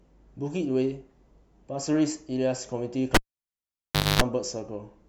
Bukit Way Pasir Ris Elias Community Club Sunbird Circle